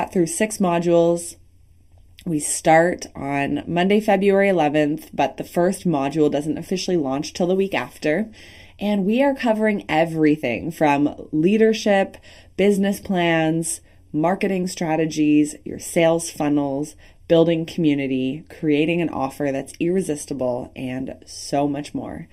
that through six modules we start on Monday, February 11th, but the first module doesn't officially launch till the week after. And we are covering everything from leadership, business plans, marketing strategies, your sales funnels, building community, creating an offer that's irresistible, and so much more.